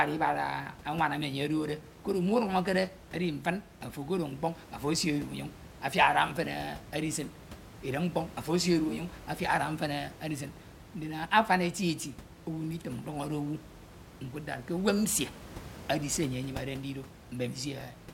Ibad anwan emi enye ododo koro muduñọkede edi mfin afo okodo mkpoñ afo esi edo unyoñ afiak ada mfen edisin, edem mkpoñ afo esi edo unyuñ afiak ada mfen edisin, ndin afan eti eti owu nditim nduñọde owu nkud that k’uwem nsie edi se enye enyimede ndida mbemisi